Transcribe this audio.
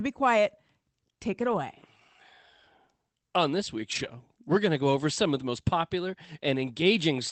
be quiet. Take it away. On this week's show. We're going to go over some of the most popular and engaging